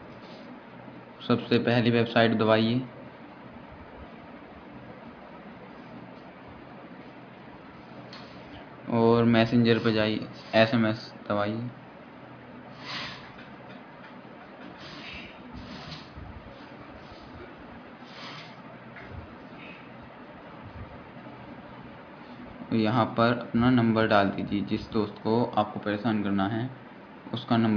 सबसे पहली वेबसाइट दबाइए और मैसेंजर पर जाइए एसएमएस दबाइए यहाँ पर अपना नंबर डाल दीजिए जिस दोस्त को आपको परेशान करना है उसका नंबर